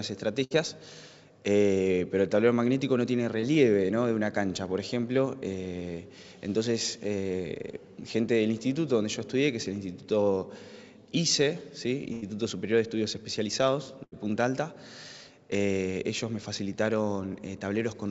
estrategias. Eh, pero el tablero magnético no tiene relieve ¿no? de una cancha, por ejemplo. Eh, entonces, gente del instituto donde yo estudié, que es el Instituto ICE, ¿sí? Instituto Superior de Estudios Especializados de Punta Alta, eh, ellos me facilitaron eh, tableros con